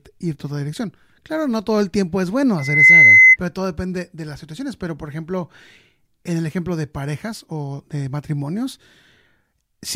ir, ir toda dirección. Claro, no todo el tiempo es bueno hacer eso. Pero todo depende de las situaciones. Pero, por ejemplo, en el ejemplo de parejas o de matrimonios, si